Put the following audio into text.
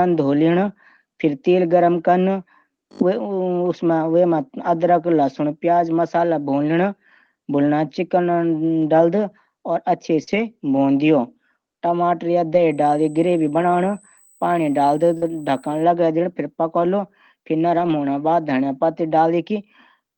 धो लियो। फिर तेल गरम करद, उसमें अदरक-लसुण, प्याज और मसाला भून लियो। भुल चिकन डालद और अच्छे भून दियो। टमाटर या दही डालके ग्रेवी बणाओ। पानी डालद, ढक्कण लगाके पकाओ। नरम होण पर धनिया पत्ती डालके